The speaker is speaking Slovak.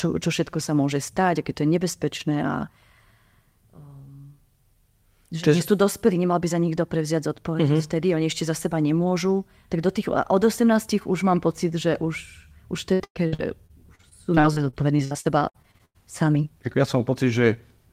čo, čo všetko sa môže stať, aké to je nebezpečné a um, že nie sú dospelí, nemal by za nich kto prevziať zodpovednosť. uh-huh. Vtedy oni ešte za seba nemôžu. Tak do tých, od 18 už mám pocit, že už, už to je také, že sú naozaj zodpovední za seba sami. Tak ja som pocit, že